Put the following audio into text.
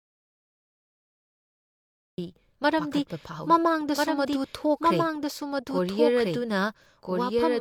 package ꯑꯃ ꯐꯪꯕꯒꯤ ꯃꯔꯝꯗꯤ ꯃꯃꯥꯡꯗꯁꯨ ꯃꯗꯨ ꯊꯣꯛꯈꯔꯦ, ꯀꯨꯔꯤꯌꯔ ꯑꯗꯨꯅ ꯋꯥꯐꯝ